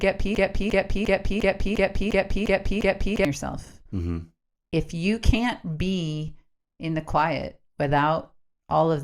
yourself? Mm-hmm. If you can't be in the quiet without all of